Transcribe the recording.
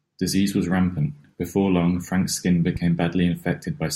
Disease was rampant; before long, Frank's skin became badly infected by